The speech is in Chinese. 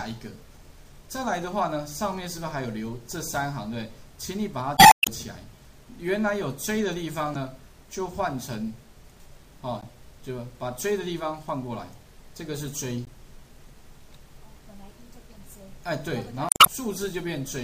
一个，再来的话呢，上面是不是还有留这三行？对，请你把它起来。原来有追的地方呢，就换成，啊，就把追的地方换过来。这个是追，本来就变哎，对，然数字就变追，